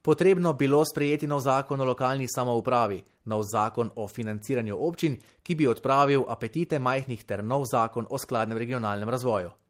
Potrebno bilo sprejeti nov zakon o lokalni samoupravi, nov zakon o financiranju občin, ki bi odpravil apetite majhnih ter nov zakon o skladnem regionalnem razvoju.